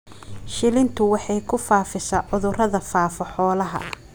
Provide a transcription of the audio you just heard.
Shilintu waxay ku faafisaa cudurrada faafa xoolaha.